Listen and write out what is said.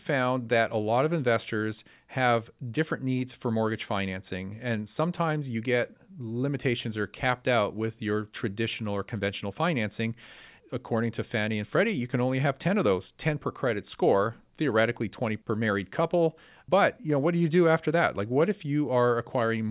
found that a lot of investors have different needs for mortgage financing, and sometimes you get limitations or capped out with your traditional or conventional financing. According to Fannie and Freddie, you can only have 10 of those, 10 per credit score, theoretically 20 per married couple. But you know, what do you do after that? Like, what if you are acquiring